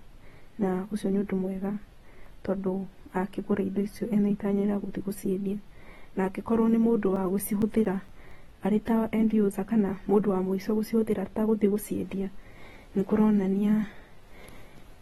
na ũcio nĩ ũndũ mwega tondũ angĩgũra indo icio ena itanya rĩa gũciendia. Na angĩkorwo nĩ mũndũ wagũcihũthĩra arĩ ta end user kana mũndũ wa mũico gũcihũthĩra atenatthi gũciendia nĩ kũronania